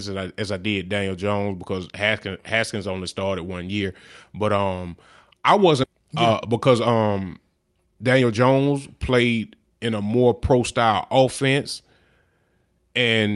as I, as I did Daniel Jones because Haskins Haskins only started one year, but um, I wasn't uh, because um, Daniel Jones played in a more pro style offense, and